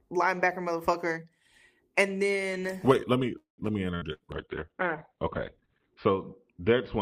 linebacker motherfucker. And then wait, let me me interject right there. Uh, okay, so that's